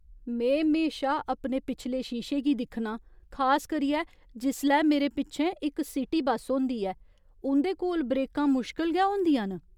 में म्हेशा अपने पिछले शीशे गी दिक्खनां, खास करियै जिसलै मेरे पिच्छें इक सिटी बस्स होंदी ऐ। उं'दे कोल ब्रेकां मुश्कल गै होंदियां न।